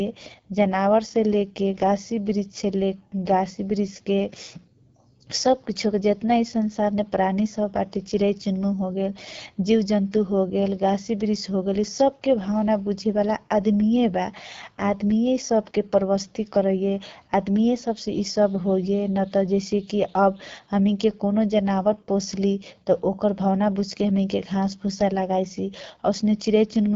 । जनावरसे लेकर गासी, वृक्ष सब कुश के जेतनाही यी संसारमे प्राणी बा, चिरै चुनमुन होगेल, जिउ जन्तु होगेल, गासी वृक्ष होगेल सबके भावना बुझेवाला आदमीए बा । आदमी सबके परवस्ती करैये । आदमीए सबसे सब होइये । जैसे कि अब हमीनके कौनो जनावर पोछली, ओकर भावना बुझके घासभुसा लगाइसी । औसने चीरये चुनमुनके